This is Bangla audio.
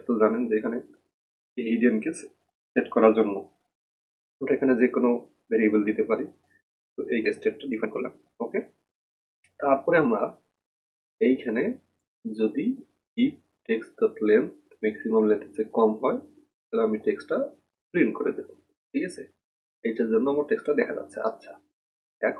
তো জানেন যে এখানে হিডেনকে সেট করার জন্য ওটা এখানে যে কোনো ভেরিয়েবল দিতে পারি তো এইখানে স্টেটটা ডিফাইন করলাম ওকে তারপরে আমরা এইখানে যদি if text length maximum length চেয়ে কম হয় তাহলে আমি টেক্সটটা প্রিন্ট করে দেব ঠিক আছে এইটার জন্য আমার টেক্সটটা দেখা যাচ্ছে আচ্ছা